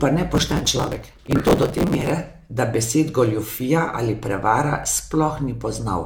pa nepošten človek in to do te mere, da besed goljufija ali prevara sploh ni poznal.